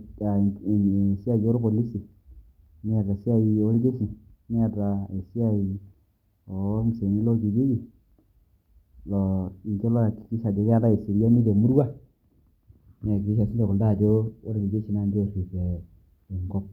esiai orpolisi, neeta esiai orjeshi, neeta esiai ormuseeni lorkijiji, lo ninche lokikisha ajo keetae eseriani temurua. Neakikisha sinche kuldo ajo ore iljeshi na ninche orrip enkop.